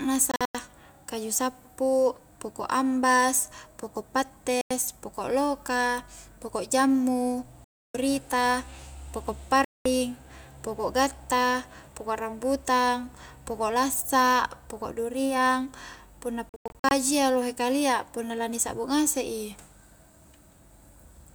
na'nasa kaju sappu poko' ambas, poko' pattes, poko' loka, ppkp' jammu, rita poko' parring poko' gatta poko' rambutang poko' lassa', poko duriang, punna poko' kajua iya lohe kalia punna lani sakbu asek i